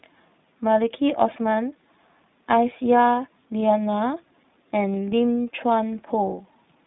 Maliki Osman Aisyah Lyana and Lim Chuan Poh